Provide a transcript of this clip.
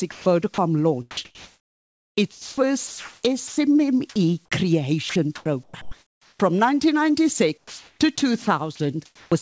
Vodacom launched its first SMME creation program from 1996 to 2000 with